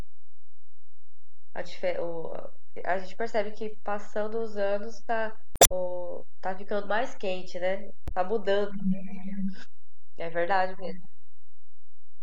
A, dife- o- a gente percebe que passando os anos tá, o- tá ficando mais quente, né? Tá mudando. É verdade mesmo.